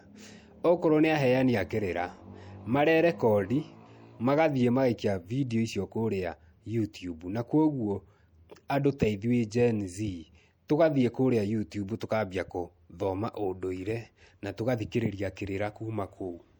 Okorwo nĩ aheani akĩrĩra marerekondi magathiĩ magaikia bindio icio kũrĩa utiumbu. Na kogũo andũ ta ithuĩ Gen Z tũgathiĩ kũrĩa utiumbu tũkambia gũthoma ũndũire na tũgathikĩrĩria kĩrĩra kuma kũu.